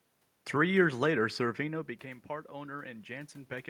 Three years later, Sorvino became part owner in Janson-Beckett